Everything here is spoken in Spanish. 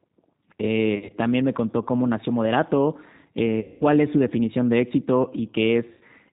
Eh, también me contó cómo nació Moderato, eh, cuál es su definición de éxito y qué es